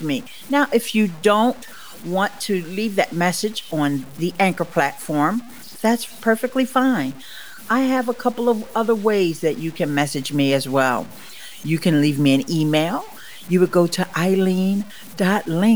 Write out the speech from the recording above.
me. Now, if you don't want to leave that message on the Anchor platform, that's perfectly fine. I have a couple of other ways that you can message me as well. You can leave me an email you would go to ileane.link